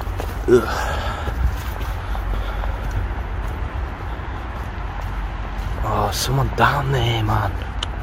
Ugh. Oh, someone down there, man.